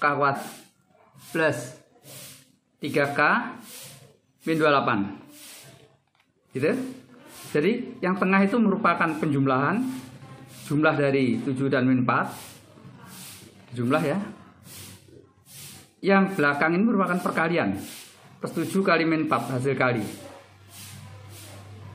K kuadrat plus 3K min 28 Gitu. Jadi yang tengah itu merupakan penjumlahan jumlah dari 7 dan min 4 jumlah ya. Yang belakang ini merupakan perkalian. Plus 7 kali min 4 hasil kali.